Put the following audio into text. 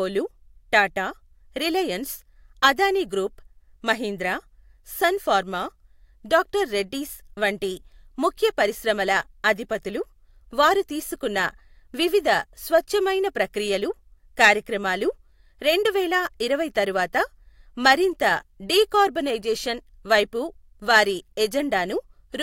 Tata, Reliance, Adani group, Mahindra, Sun Pharma, Doctor Reddy's వంటి ముఖ్య పరిశ్రమల అధిపతులు వారు తీసుకున్న వివిధ స్వచ్ఛమైన ప్రక్రియలు కార్యక్రమాలు, రెండువేల ఇరవై తరువాత మరింత డీకార్బోనైజేషన్ వైపు వారి ఎజెండాను